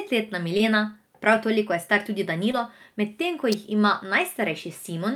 Desetletna Milena, prav toliko je star tudi Danilo, medtem ko jih ima najstarejši Simon